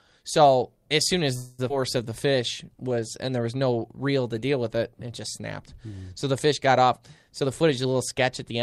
So as soon as the force of the fish was, and there was no reel to deal with it, it just snapped. Mm-hmm. So the fish got off. So the footage is a little sketch at the